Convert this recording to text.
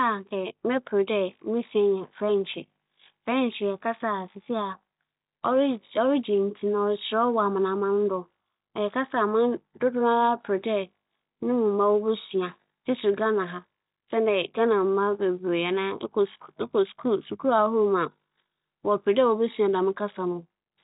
a, mebɛper dɛ mobosua frenkye kasa ama me